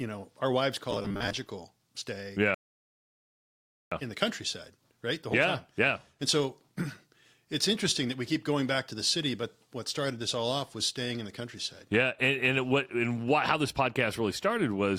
you know, our wives call it a magical stay yeah. in the countryside, right? The whole yeah. time. Yeah. And so it's interesting that we keep going back to the city, but what started this all off was staying in the countryside. Yeah, and, and it, what and what how this podcast really started was